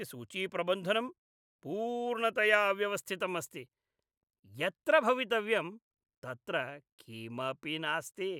सूचीप्रबन्धनं पूर्णतया अव्यवस्थितम् अस्ति। यत्र भवितव्यं तत्र किमपि नास्ति।